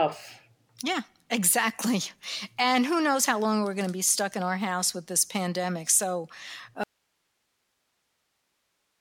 stuff. Yeah, exactly. And who knows how long we're going to be stuck in our house with this pandemic. So, uh,